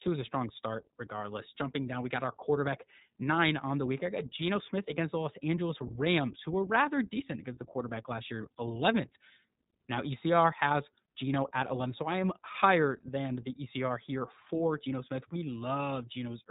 two is a strong start regardless. Jumping down, we got our quarterback nine on the week. I got Geno Smith against the Los Angeles Rams, who were rather decent against the quarterback last year, 11th. Now, ECR has Geno at 11. So I am higher than the ECR here for Geno Smith. We love Geno's